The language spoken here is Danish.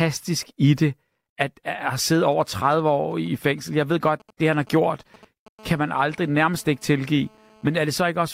fantastisk i det, at, at have siddet over 30 år i fængsel. Jeg ved godt, det han har gjort, kan man aldrig nærmest ikke tilgive. Men er det så ikke også